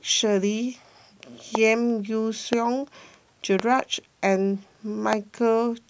Shelley Giam Yean Song Gerald and Michael